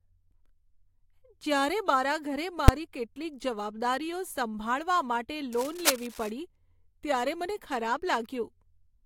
જ્યારે મારા ઘરે મારી કેટલીક જવાબદારીઓ સંભાળવા માટે લોન લેવી પડી ત્યારે મને ખરાબ લાગ્યું.